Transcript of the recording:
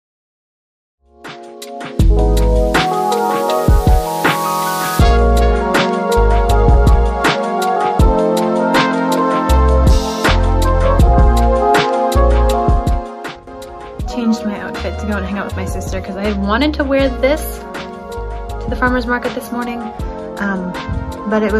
with my sister because I wanted to wear this to the farmer's market this morning, um, but it was